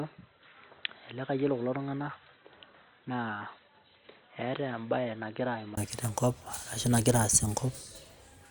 ole iyiolo kulo tungana etaa ebae nagira aimaki tenkop ashu nagiraa aas tenkop